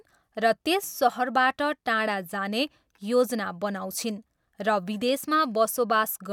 र त्यस सहरबाट टाढा जाने योजना बनाउँछिन् र विदेशमा बसोबास